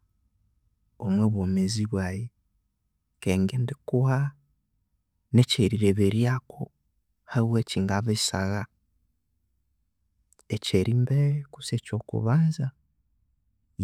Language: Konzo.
omwa bwomezi bwaghee keghe ngindikuha nekyerireberyako habwaki ngabisagha ekyerimbere kutse ekyokubanza